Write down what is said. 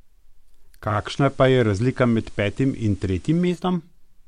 Kakšna pa je razlika med petim in tretjim mestom?